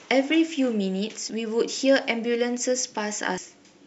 every few minutes we would hear ambulances pass us